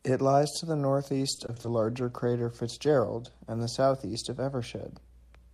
It lies to the northeast of the larger crater Fitzgerald, and southeast of Evershed.